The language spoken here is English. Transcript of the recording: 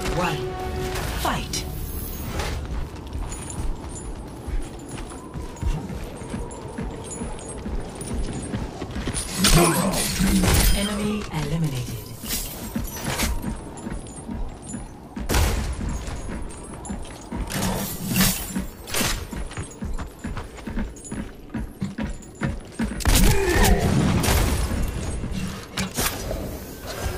Fight! Enemy eliminated.